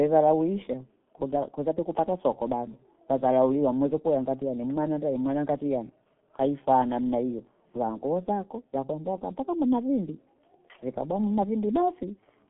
wezadhaulisha koza koza hata kupata soko bado, wadharauliwa mwezuku yankatiani mwanendei mwanankatia kaifa namna hiyo wangu, wo zako zakumboka mpaka mna vindi, wekabwa mma vindi basi,